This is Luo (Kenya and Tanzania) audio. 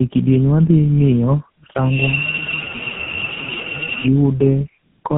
kidieny wadhi ng'iyo rango mar gikmoko ariyo-Yude kod